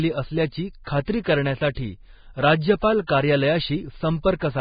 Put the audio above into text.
असल्याची खात्री करण्यासाठी राज्यपाल कार्यालयाशी संपर्क